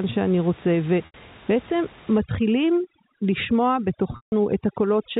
שאני רוצה? ובעצם מתחילים לשמוע בתוכנו את הקולות